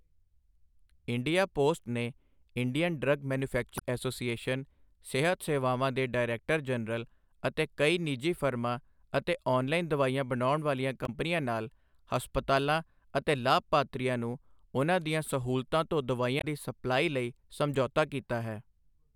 India post ਨੇ Indian drug manufacturers association, ਸਿਹਤ ਸੇਵਾਵਾਂ ਦੇ ਡਾਇਰੈਕਟਰ ਜਨਰਲ ਅਤੇ ਕਈ ਨਿੱਜੀ ਫਰਮਾਂ ਅਤੇ ਆਨਲਾਈਨ ਦਵਾਈਆਂ ਬਣਾਉਣ ਵਾਲੀਆਂ ਕੰਪਨੀਆਂ ਨਾਲ ਹਸਪਤਾਲਾਂ ਅਤੇ ਲਾਭਪਾਤਰੀਆਂ ਨੂੰ ਉਨ੍ਹਾਂ ਦੀਆਂ ਸਹੂਲਤਾਂ ਤੋਂ ਦਵਾਈਆਂ ਦੀ ਸਪਲਾਈ ਲਈ ਸਮਝੌਤਾ ਕੀਤਾ ਹੈ।